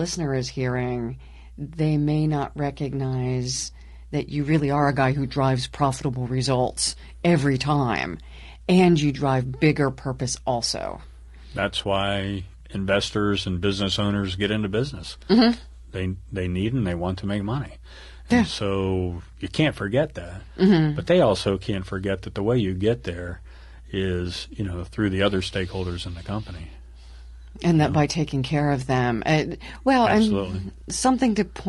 listener is hearing, they may not recognize that you really are a guy who drives profitable results every time and you drive bigger purpose also. That's why investors and business owners get into business. Mm-hmm. They they need and they want to make money. And yeah. so you can't forget that. Mm-hmm. But they also can't forget that the way you get there is, you know, through the other stakeholders in the company and that by taking care of them, it, uh, well, Absolutely. and something to point